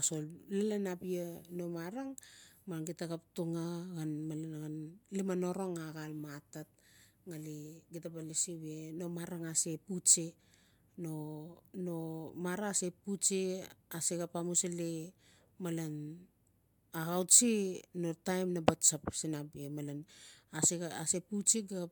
tasol lalan no marang malen xeta ba xap tugaa xan liman orong axaleme atet xale gita ba lasi we no marang ase putsi no-no marang ase putsi ase xap amusili malan axau tsi no taim na ba tsap in a bia